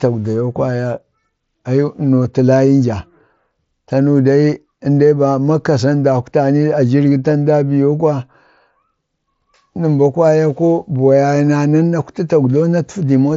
tagwda yoo kwaya ai nootle layin ja, tanu dai in dai ba maka za ndakwtani a jirgi tandani bii kwaya, ko buwa ya ye nan nakwto tagwdo nan natfədi mota